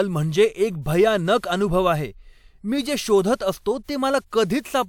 म्हणजे एक भयानक अनुभव आहे. मी जे शोधत असतो ते मला कधीच